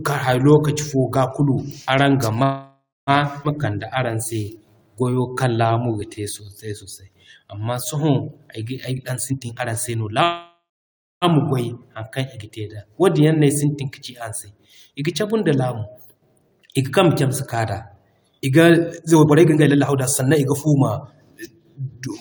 lokaci fo ga kulu araŋ ga maa ma kande araŋ se goyo kaŋ laamu ga te sosai sosai. Amma sohõ ay ga ay dan sintin araŋ se no laamu goy haŋ kaŋ i ga te da. Wadin yaŋ no ay sintin kaci araŋ se. I ga cabu nda Laamu i ga kambe camse k'a d'a, iga wayborey gin gay lalle haw d'a sannan i ga fuuma